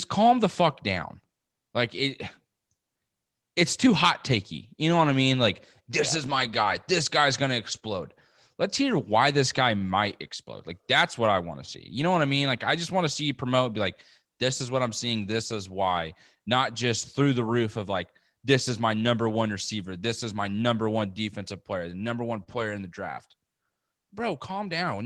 calm the fuck down. Like it it's too hot takey. You know what I mean? Like, this yeah. is my guy. This guy's gonna explode. Let's hear why this guy might explode. Like, that's what I want to see. You know what I mean? Like, I just want to see you promote, be like, this is what I'm seeing. This is why. Not just through the roof of like, this is my number one receiver. This is my number one defensive player, the number one player in the draft bro, calm down.